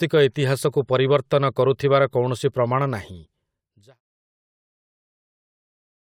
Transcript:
ଇତିହାସକୁ ପରିବର୍ତ୍ତନ କରୁଥିବାର କୌଣସି ପ୍ରମାଣ ନାହିଁ, ଯାହା ନ୍ୟୁରୋପାଥିର କ୍ରମଶଃ ଅଗ୍ରଗତି ପରି